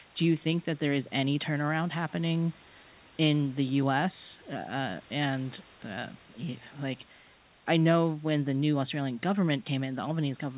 Do you think that there is any turnaround happening in the U.S. Uh, uh, and uh, like? I know when the new Australian government came in, the Albanese government